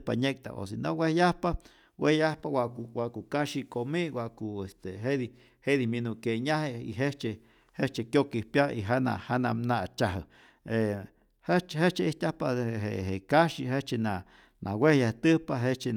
nye'kta'p o si no wejyajpa wejyajpa wa'ku wa'ku kasyi komi' wa'ku este jetij jetij minu kyenyaje y jejtzye jejtzye kyokijpyaj y janam janam na'tzyajä, e jejtzye jejtzye ijtyajpa de je je kasyi', jejtzye na na wejyajtäjpa, jejtzye